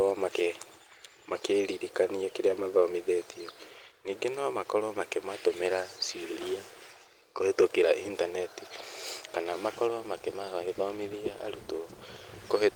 makĩririkania kĩrĩa mathomithĩtio. Ningĩ no makorwo makĩmatũmĩra ciũria kũhetũkĩra intaneti kana makorwo makĩmathomithia arutwo